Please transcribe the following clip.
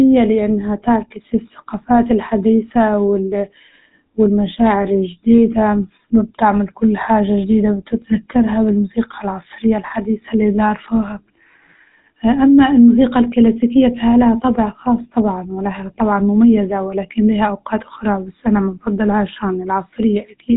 لأنها تعكس الثقافات الحديثة وال- والمشاعر الجديدة وبتعمل كل حاجة جديدة وبتزكرها بالموسيقى العصرية الحديثة اللي نعرفوها، أما الموسيقى الكلاسيكية فهي لها طبع خاص طبعاً ولها طبعاً مميزة ولكن ليها أوقات أخرى بس أنا ما بفضلهاش عن العصرية أكيد.